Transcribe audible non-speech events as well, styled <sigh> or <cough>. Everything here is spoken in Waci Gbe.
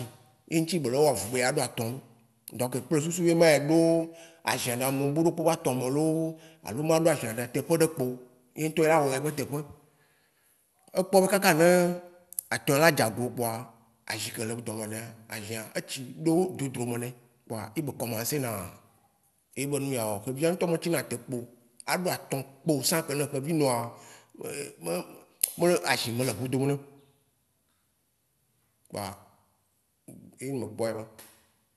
Ye ŋ'tsi be le wɔ avu be ya ɖo atɔ̃a ɖo. Dõk kple susu be ma yi ɖo azi ɖe amebu ɖekpe be atɔ̃me lo, alo ma ɖo azia ɖe teƒe ɖekpeo. Ye ŋ'tɔ ye la wɔ ye be teƒe. E kpɔ be kaka ne atɔ̃a la dzago kpoa, azi ke le dɔme nɛa, azia e tsi ɖo drzdrome me ne. Kpoa ye be kɔmãse na ye be nuya wɔwɔ. xeviawo ŋ'tɔ me tsina te kpo, a ɖo atɔ̃ kpo sã ke ne xevinɔa <hesitation> me me le azì me le ƒodome neo. kpoa eyi me kpoa ye ma.